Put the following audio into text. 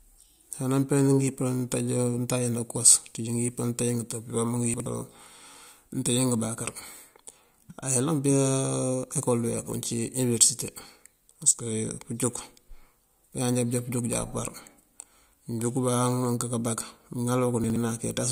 ñaan nampeewu wí ngëyipal ngëntáaja untáaja ná këwas aţíj ngëyipal ngëtáaja ngëtëb amob ngëyipal ngëntáaja ngëbakër ayëlan pëya ecol dëweek uncí wí iniverësite pasëk pëjúk bañaan já bëjá pëjúk jáaţa pëpar. Mënjúk bá amënká kabak mëŋalu kërune nak këye ţas